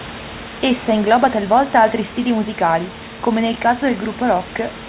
Essa ingloba talvolta altri stili musicali, come nel caso del gruppo rock